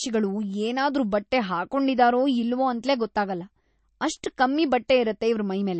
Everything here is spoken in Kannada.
ಏನಾದ್ರೂ ಬಟ್ಟೆ ಹಾಕೊಂಡಿದಾರೋ ಇಲ್ವೋ ಅಂತ್ಲೇ ಗೊತ್ತಾಗಲ್ಲ.. ಅಷ್ಟ್‌ ಕಮ್ಮಿ ಬಟ್ಟೆ ಇರತ್ತೆ ಇವ್ರ್ ಮೈಮೇಲೆ.